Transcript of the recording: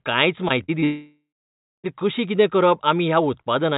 कांयच म्हायती दिना, कशी कितें करप आमी ह्या उत्पादनाची